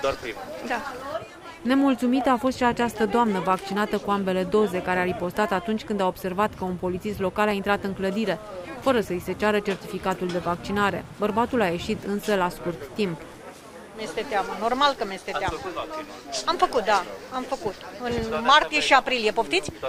Doar primul? Da. Nemulțumită a fost și această doamnă vaccinată cu ambele doze, care a ripostat atunci când a observat că un polițist local a intrat în clădire, fără să-i se ceară certificatul de vaccinare. Bărbatul a ieșit însă la scurt timp. Mi-este teamă, normal că mi-este teamă. Făcut am făcut, da, am făcut. În martie și aprilie, poftiți? Toate